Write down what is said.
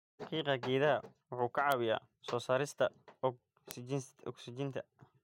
Qiiqa geedaha wuxuu ka caawiyaa soo saarista ogsijiinta.